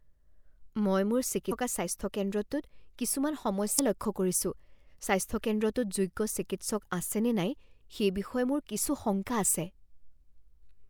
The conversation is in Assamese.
মই মোৰ চিকিৎসা থকা স্বাস্থ্য কেন্দ্ৰটোত কিছুমান সমস্যা লক্ষ্য কৰিছো। স্বাস্থ্য কেন্দ্ৰটোত যোগ্য চিকিৎসক আছেনে নাই সেই বিষয়ে মোৰ কিছু শংকা আছে।